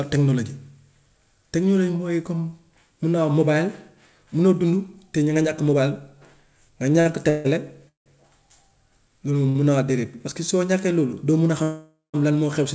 technology. Technology mooy comme mun naa wax mobile, munoo dund te ñà- nga ñàkk mobile, nga ñàkk tele loolu moom mun naa wax déedéet, parce que soo ñàkkee loolu doo mun a xam lan moo xew si